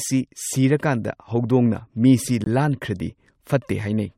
ꯁꯤꯔꯀꯥꯟꯗ ꯍꯧꯗꯣꯡꯅ ꯃꯤꯁꯤ ꯂꯥꯟꯈ꯭ꯔꯗꯤ ꯐꯠꯇꯦ ꯍꯥꯏꯅꯩ꯫